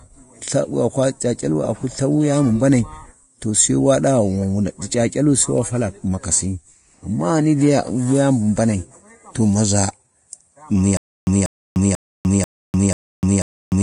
lha, wa kwa, C’ac’alwi aku lthawu yani bu mbanai, to sai wa ɗa wan, C’aC’alwi ta fala u'makasi, amma ghani a u’n yani bu mbanai, to maʒa myaya,